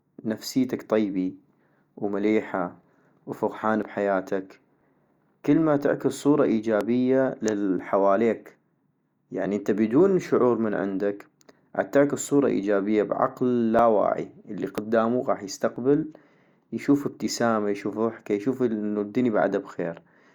نفسيتك طيبي ومليحة وفغحان بحياتك، كلما تعكس صورة ايجابية للحواليك - يعني انت بدون شعور من عندك عتعكس صورة ايجابية بعقل اللاواعي الي قداموغاح يستقبل، يشوف ابتسامة يشوف ضحكة يشوف انو الدني بعدا بخير